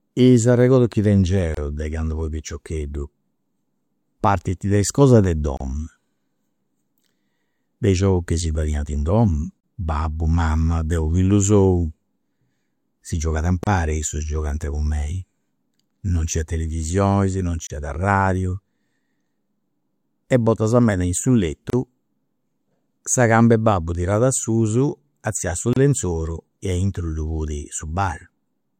Is arregordus chi tengiu deu de candu fui piciocheddu partint de is cosas de domu, de is giogus chi si fadiant in domu, babbu mama deu fillu solu, si giogat impari, issus giogant cun mei, non c'est televisioni, non c'est arradiu, e bortas meda in su lettu, sa gamb'e babbu tirat a susu, arziat su lenzolu e aintru ddoi fut su bar,